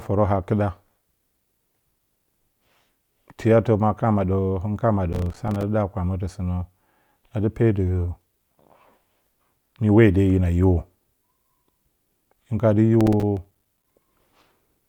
pərə haa ha kɨda tiyatə ma ka maɗəə him la maɗəə peedə sa na dɨ, da a kwamətə sɨnə, nadɨ peedə mi hwode hina hiwo hɨ kadɨ hiwooo